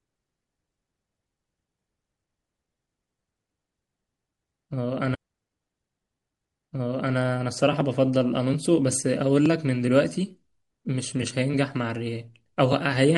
اه انا انا الصراحه بفضل الونسو بس اقول لك من دلوقتي مش مش هينجح مع الريال او ه- هيعمل